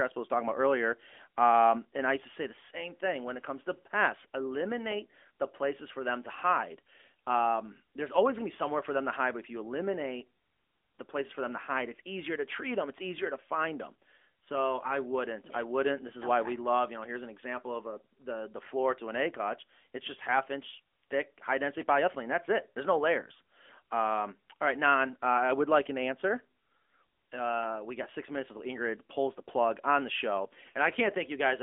Crespo was talking about earlier. Um, and I used to say the same thing when it comes to pests. Eliminate the places for them to hide. Um, there's always going to be somewhere for them to hide, but if you eliminate the places for them to hide, it's easier to treat them, it's easier to find them. So I wouldn't. I wouldn't. This is okay. why we love, you know, here's an example of a the, the floor to an A It's just half inch thick, high density polyethylene. That's it. There's no layers. Um, all right, Nan, uh, I would like an answer. Uh, we got six minutes until Ingrid pulls the plug on the show. And I can't thank you guys